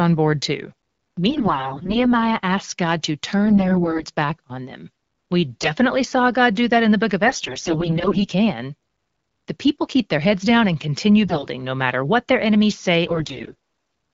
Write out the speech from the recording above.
on board too. Meanwhile, Nehemiah asks God to turn their words back on them. We definitely saw God do that in the book of Esther, so we know he can. The people keep their heads down and continue building no matter what their enemies say or do.